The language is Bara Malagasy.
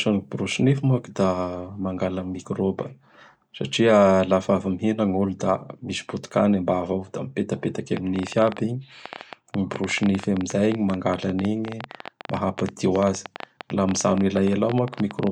asan'gny borosy nify moa da mangala microba satria laha fa avy mihina gn olo da misy potikany ambava ao; da mipetapetaky amin'gny nify aby igny. Ny borosy nify amin'izay gny mangala anigny mba hampadio azy. Lamijano elaela ao moa i microba